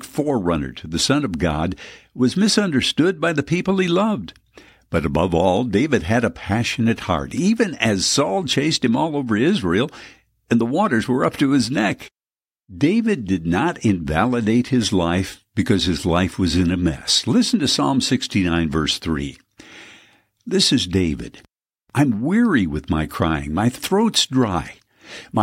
forerunner to the Son of God, was misunderstood by the people he loved. But above all, David had a passionate heart, even as Saul chased him all over Israel and the waters were up to his neck. David did not invalidate his life because his life was in a mess. Listen to Psalm 69, verse 3. This is David. I'm weary with my crying, my throat's dry.